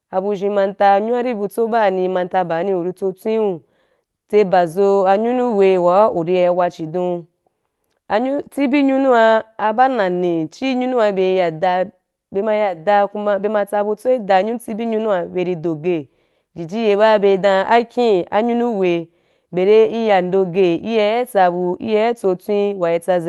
abu azhen ba fuufa anyunu wari abutso bani mamta bani u ri tsotswen u tse ba zo nyunu we wa u ri ya waa chidon u anyunu tsibi anyunu aba nani chi nyunua bye ma ya daa, kuma bye ma tsabutso ki daa chi nyunua bye ri doge jiji ye ba bye ri dan akhin anyunu we barai i ya ndo ge i ya i ya tsabu i ya tso a tswen wa i tsazai